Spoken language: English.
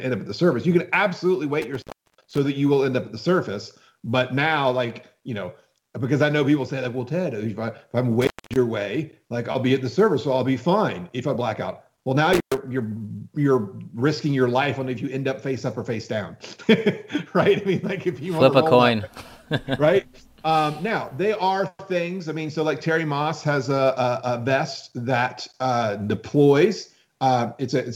to end up at the surface. You can absolutely weight that you will end up at the surface. But now, like, you know, because I know people say like, well, Ted, if, I, if I'm your way, like I'll be at the surface, so I'll be fine if I black out. Well, now you're you're risking your life on if you end up face up or face down, right? I mean, like if you flip a coin, right? Um, now they are things. I mean, so like Terry Maas has a, a, a vest that uh, deploys. Uh, it's a it's